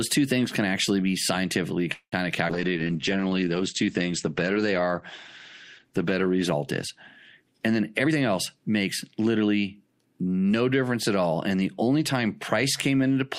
two things can actually be scientifically kind of calculated. And generally, those two things, the better they are, the better result is. And then everything else makes literally no difference at all. And the only time price came into